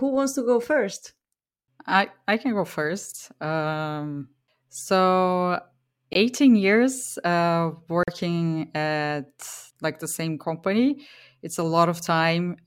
who wants to go first? I I can go first. Um, so 18 years uh, working at like the same company it's a lot of time